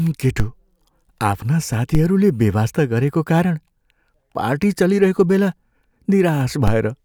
केटो आफ्ना साथीहरूले बेवास्ता गरेको कारण पार्टी चलिरहेको बेला निराश भएर